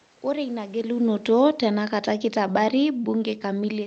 Ore inagelunoto tenakata ketabari bunge kamili